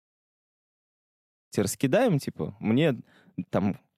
совсем туго, тогда, uh-huh. ну да, давайте раскидаем, типа, мне там